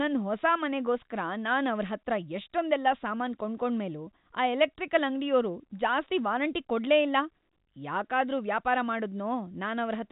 ನನ್ ಹೊಸ ಮನೆಗೋಸ್ಕರ ನಾನ್ ಅವ್ರ್‌ ಹತ್ರ ಎಷ್ಟೊಂದೆಲ್ಲ ಸಾಮಾನ್‌ ಕೊಂಡ್ಕೊಂಡ್ಮೇಲೂ ಆ ಎಲೆಕ್ಟ್ರಿಕಲ್‌ ಅಂಗ್ಡಿಯೋರು ಜಾಸ್ತಿ ವಾರಂಟಿ ಕೊಡ್ಲೇ ಇಲ್ಲ. ಯಾಕಾದ್ರೂ ವ್ಯಾಪಾರ ಮಾಡುದ್ನೋ ನಾನ್‌ ಅವ್ರ್‌ ಹತ್ರ!